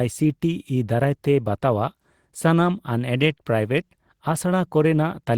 ᱟᱭ C T ᱤ ᱫᱟᱨᱟᱭᱛᱮ ᱵᱟᱛᱟᱣᱟᱜ ᱥᱟᱱᱟᱢ ᱟᱱᱮᱰᱮᱰᱼᱯᱨᱟᱭᱣᱮᱴ ᱟᱥᱲᱟ ᱠᱚᱨᱮᱱᱟᱜ